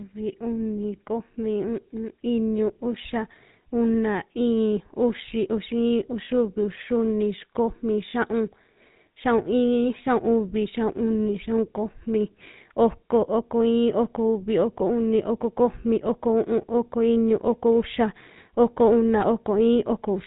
uvi, uni, komi, u'un, iñu, uxa, una, i'in, uxi, uxi iin, uxiuvi, uxiuni, uxi komi, xia'un, xia'un iin, xia'un uvi, xia'un uni, xia'un komi, oko, oko iin, oko uvi, oko uni, oko komi, oko u'un, oko iñu, oko uxa, oko una, oko i'in, oko